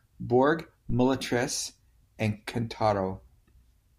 Bourg Mulatresse and Cantaro.